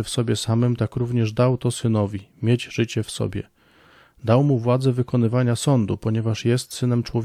w sobie samym, tak również dał to synowi, mieć życie w sobie. Dał mu władzę wykonywania sądu, ponieważ jest synem